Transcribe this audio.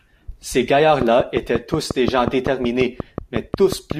Ces gaillards-là étaient tous des gens déterminés, mais tous plus